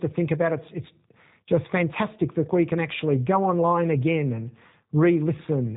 to think about. It's, it's just fantastic that we can actually go online again and re listen